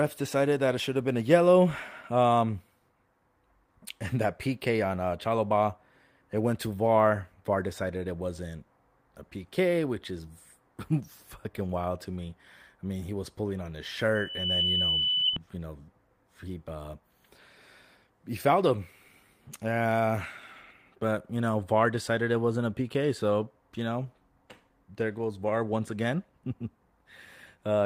refs decided that it should have been a yellow. Um, and that PK on uh, Chalobah it went to VAR. VAR decided it wasn't a PK, which is fucking wild to me. I mean, he was pulling on his shirt, and then you know, you know, he uh, he fouled him. Uh, but you know, VAR decided it wasn't a PK, so you know, there goes VAR once again. uh,